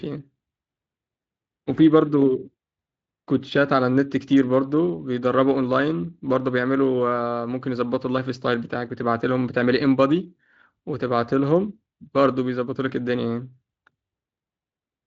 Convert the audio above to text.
يعني وفي برضه كوتشات على النت كتير برضه بيدربوا اونلاين برضه بيعملوا آه، ممكن يظبطوا اللايف ستايل بتاعك بتبعت لهم بتعملي ان بودي وتبعت لهم برضه بيظبطوا لك الدنيا يعني